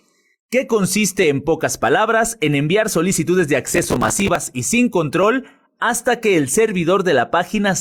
que consiste en pocas palabras en enviar solicitudes de acceso masivas y sin control hasta que el servidor de la página